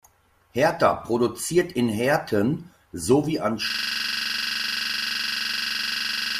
Herta produziert in Herten, sowie an